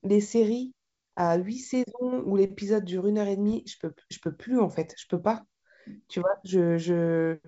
les séries à huit saisons où l'épisode dure une heure et demie, je peux, je peux plus en fait, je peux pas. Tu vois, je, je...